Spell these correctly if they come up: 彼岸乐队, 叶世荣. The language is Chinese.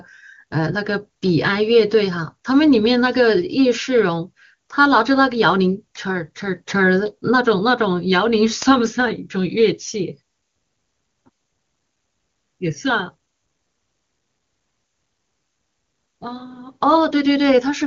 呃，那个彼岸乐队哈、他们里面那个叶世荣，他拿着那个摇铃，呲儿呲儿呲儿的那种那种摇铃，算不算一种乐器？也算。啊，哦，对对对，他是